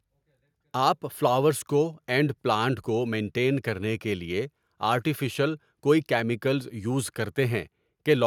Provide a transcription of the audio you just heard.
آپ فلاورز کو and plant کو مینٹین کرنے کے لئے آرٹیفیشل کوئی کیمیکلز یُوز کرتے ہیں کہ